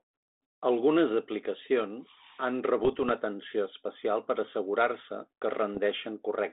Algunes aplicacions han rebut una atenció especial per assegurar-se que rendeixen